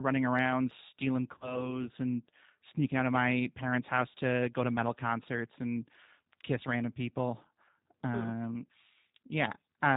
running around stealing clothes and sneaking out of my parents' house to go to metal concerts and kiss random people. Um, mm. Yeah.